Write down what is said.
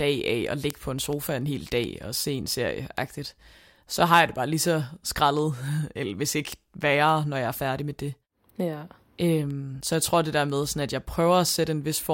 dag af at ligge på en sofa en hel dag og se en serie -agtigt. Så har jeg det bare lige så skrællet, eller hvis ikke værre, når jeg er færdig med det. Ja. Øhm, så jeg tror det der med, sådan at jeg prøver at sætte en vis